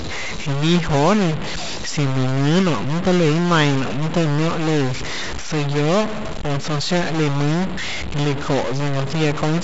iã guiâ johà nenã sino ðùnâ nonê mønâ tøhê lùã iâ nainã nonê mønâ tøhê niónhã lùã søã guiohà oå tsouã siáhã líã mùnâ iã lùã çóhã tsøã oã ziaã çounã